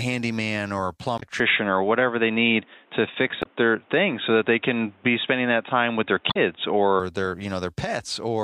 handyman or a plumber electrician or whatever they need to fix up their thing so that they can be spending that time with their kids or their you know their pets or